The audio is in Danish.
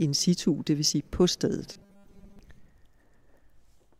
in situ, det vil sige på stedet.